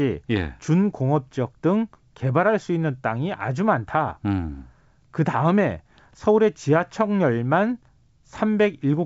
예. 준공업 지역 등 개발할 수 있는 땅이 아주 많다. 음. 그 다음에 서울의 지하청 열만 307개,